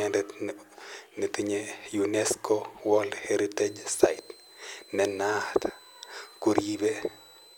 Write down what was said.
inendet netinye Unesco World Heritage Site, ne naat koripei